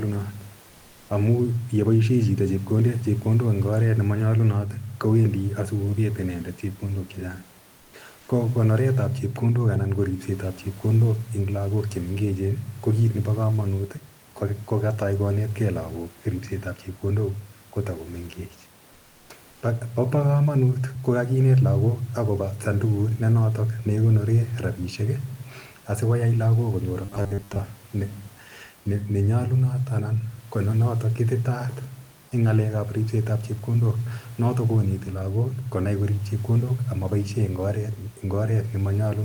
nyalunat amu ye paishe chito chepkondok eng' oret ne manyalunat ko wendi asikopet inendet chepkondok che chang'. Ko konoret ap chepkondok anan ko ripset ap chepkondok eng' lagok che mengechen ko kiit ne pa kamanut ko katai konet gei lagok ripset ap chepkondok ko tako mengech. Pa kamanut ko kakinet lagok akopa sandukut ne notok ne kikonore rapishek asikoyai lagok konyor atepta ne nyalunot anan ko ne notok ititaat eng' ng'alek ap ripset ap chepkondok notok koneti lagok konai korip chepkondok anan ko paishe eng' oret ne ma nyalunot